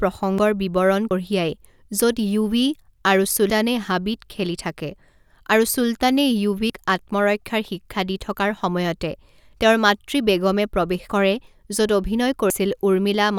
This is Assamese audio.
পূৰ্বপ্ৰসংগৰ বিৱৰণ কঢ়িয়াই য'ত য়ুৱী আৰু চুলতানে হাবিত খেলি থাকে আৰু চুলতানে য়ুৱীক আত্মৰক্ষাৰ শিক্ষা দি থকাৰ সময়তে তেওঁৰ মাতৃ বেগমে প্ৰৱেশ কৰে য'ত অভিনয় কৰিছিল উৰ্মিলা